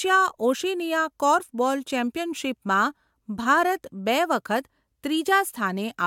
Asia Oceania korfball ચેમ્પિયનશિપમાં ભારત બે વખત ત્રીજા સ્થાને